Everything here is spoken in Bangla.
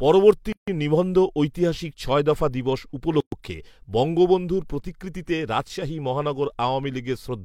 পরবর্তী নিবন্ধঐতিহাসিক ছয় দফা দিবস উপলক্ষ্যে বঙ্গবন্ধুর প্রতিকৃতিতে রাজশাহী মহানগর আওয়ামী লীগের